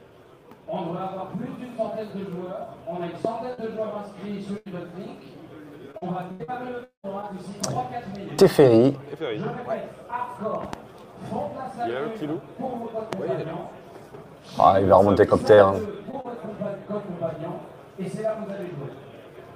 On doit avoir plus d'une centaine de joueurs. On a une centaine de joueurs inscrits sur les bottes On va démarrer le tournoi d'ici 3-4 minutes. Teferi. je Il y a un petit loup. Oui, il Ah, il va remonter copter. Hein. Et c'est là que vous allez jouer.